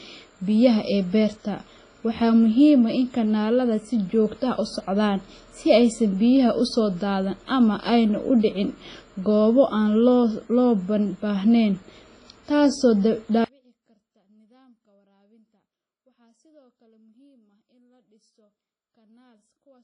biyaha ee beerta. Waxaa muhiim ah in kanaallada ay si joogto ah u socdaan, si aysan biyuhu u soo daadan ama aanay u dhicin goobo aan loo baahnayn, taasoo dhaawici karta nidaamka waraabinta. Waxaa sidoo kale muhiim ah in la dhiso canals kuwaas